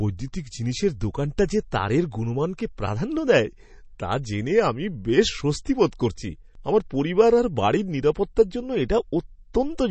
বৈদ্যুতিক জিনিসের দোকানটা যে তারের গুণমানকে প্রাধান্য দেয়, তা জেনে আমি বেশ স্বস্তি বোধ করছি। আমার পরিবার আর বাড়ির নিরাপত্তার জন্য এটা অত্যন্ত